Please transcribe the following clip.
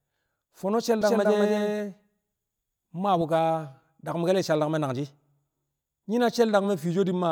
Fono she̱l dangme̱ she̱ maa ka daku̱mke̱l, she̱l dangme̱ nangshi̱ nyi̱ na she̱l dangme̱ fiiso di̱